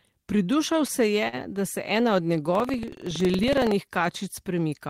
Pridušal se je, da se ena od njegovih želiranih kačic premika.